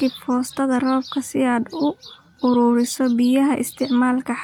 foostada roobka si aad u ururiso biyaha isticmaalka